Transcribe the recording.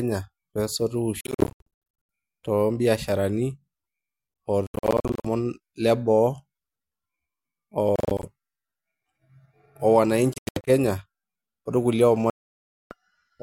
Kenya peesotu ushuru too mbiasharani otoolomon leboo o wananchi le Kenya olkulie omon